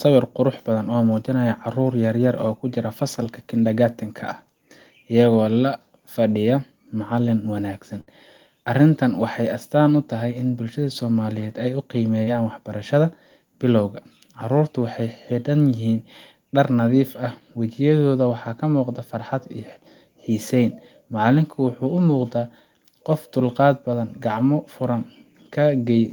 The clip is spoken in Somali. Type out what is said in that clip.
sawir qurux badan oo muujinaya caruur yaryar oo ku jira fasalka kindergarten ka, iyagoo la fadhiya macallin wanaagsan. Arrintan waxay astaan u tahay sida bulshada Soomaaliyeed ay u qiimeeyaan waxbarashada bilowga ah. Caruurtu waxay xidhan yihiin dhar nadiif ah, wejiyadoodana waxaa ka muuqda farxad iyo xiisayn. Macallinku wuxuu u muuqdaa qof dulqaad badan, gacmo furan ku hagaya